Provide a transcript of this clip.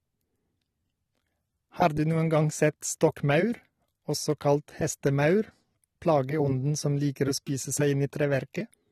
Har du noen gang sett stokkmaur, også kalt hestemaur , plageånden som liker å spise seg inn i treverket?